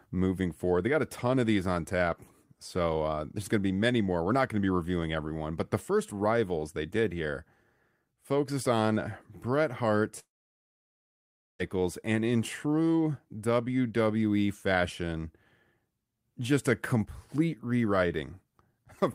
moving forward. They got a ton of these on tap, so uh, there's going to be many more. We're not going to be reviewing everyone, but the first Rivals they did here focuses on Bret Hart Michaels, and in true WWE fashion just a complete rewriting of